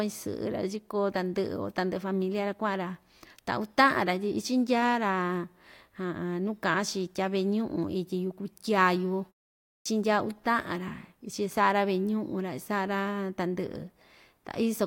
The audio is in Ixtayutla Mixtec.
ñisɨ'ɨ‑ra ichikó tandɨ'ɨ o tandɨ'ɨ familia‑ra kua'an‑ra ta uta'an‑ra tyi ichindya‑ra nuu ka'an‑chi tya'a ve'e ñu'un ityi yuku tyayù ichindya uu ta'an‑ra ichi sa'a‑ra ve'e ñu'un‑ra isa'a‑ra tandɨ'ɨ ta iso